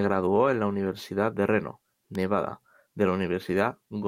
graduó en la Universidad de Reno, Nevada, de la Universidad